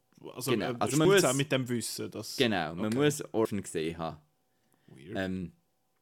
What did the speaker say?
also, genau. Äh, also man muss auch mit dem Wissen. Dass, genau, man okay. muss Orphan gesehen haben. Weird. Ähm,